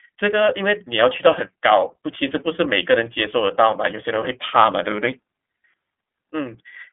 这个，因为你要去到很高，不，其实不是每个人接受得到嘛，有些人会怕嘛，对不对？嗯，